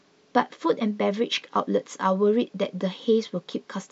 but food and beverage outlets are worried that the haze will keep